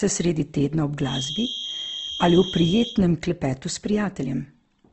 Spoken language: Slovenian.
se sredi tedna ob glasbi ali ob prijetnem klepetu s prijateljem.